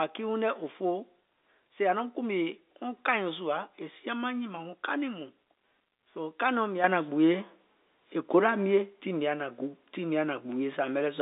kii wɔŋ nɛ̀ òfoo sèè ȧŋ naum kùmìè wɔŋ kàìɔ̀ɔŋ sùȧ, è siaŋ maŋ nyìmȧŋ wɔŋ kanìŋ mɔɔ̀ŋ, soo wɔŋ kàìŋ nɔ̀ɔŋ mìŋ yaȧ naȧŋ gbuuye e gola mie tiŋ mìŋ yaȧ naȧŋ gbuuye sȧȧmɛ lɛɛ̀ sùȧ